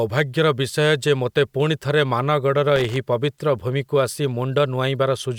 ସୌଭାଗ୍ୟର ବିଷୟ ଯେ ମୋତେ ପୁଣିଥରେ ମାନଗଡ଼ର ଏହି ପବିତ୍ର ଭୂମିକୁ ଆସି ମୁଣ୍ଡ ନୁଆଁଇବାର